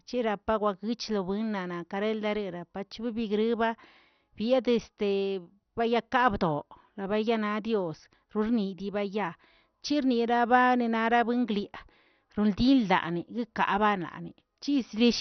chira apagowich winnaꞌnaꞌ kareli rapachbibigꞌə biade este bayakabdoꞌ naaꞌbayanadios, rorni dii bayaa chirnii raba nara buingyaa dildaani yikababani